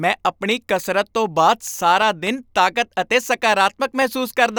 ਮੈਂ ਆਪਣੀ ਕਸਰਤ ਤੋਂ ਬਾਅਦ ਸਾਰਾ ਦਿਨ ਤਾਕਤ ਅਤੇ ਸਕਾਰਾਤਮਕ ਮਹਿਸੂਸ ਕਰਦਾ